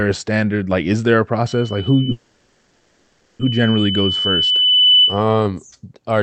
a standard? Like, is there a process? Like, who who generally goes first? Um, our